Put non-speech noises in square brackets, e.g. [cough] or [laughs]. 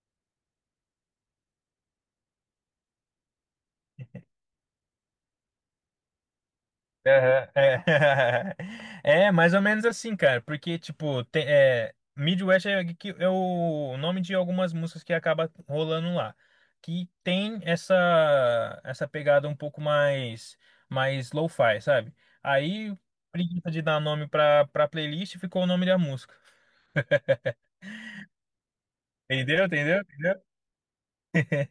Aham, É. [laughs] É, mais ou menos assim, cara, porque, tipo, tem, é, Midwest é, que- é o nome de algumas músicas que acaba rolando lá, que tem essa essa pegada um pouco mais mais lo-fi, sabe? Aí, preguiça de dar nome pra, pra playlist, ficou o nome da música. Entendeu? Entendeu? Entendeu?